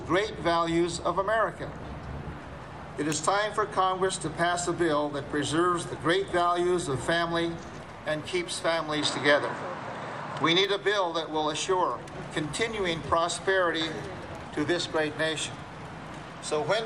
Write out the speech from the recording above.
great values of America. It is time for Congress to pass a bill that preserves the great values of family and keeps families together. We need a bill that will assure continuing prosperity to this great nation. So when